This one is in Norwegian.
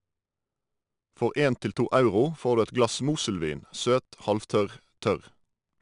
For 1 til 2 euro får du et glass moselvin, søt, halvtørr, tørr.